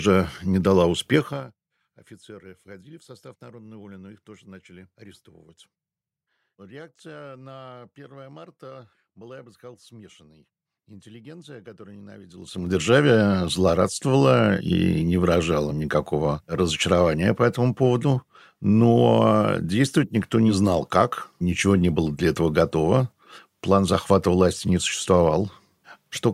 тоже не дала успеха. Офицеры входили в состав народной воли, но их тоже начали арестовывать. Реакция на 1 марта была, я бы сказал, смешанной. Интеллигенция, которая ненавидела самодержавие, злорадствовала и не выражала никакого разочарования по этому поводу. Но действовать никто не знал как, ничего не было для этого готово. План захвата власти не существовал. Что